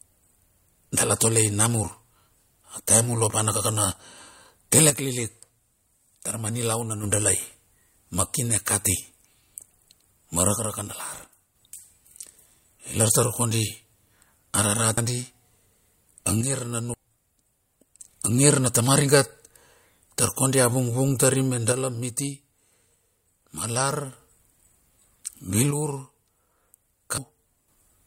dala tolei namur a taem ulo pa nakakana telek lilik tar na nilaun anudalai ma kine kati ma raka raka nalar. Ilar tar kondi ararate. Nangadi mangir na nuknuk, ma ngir na tamarigat tar kondi a vungvung tari me dala miti malar bilur,